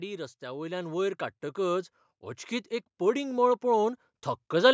रस्त्यावयल्यान वयर काडटकच अचकीत एक पडींग मळ पळोवन थक्क जालें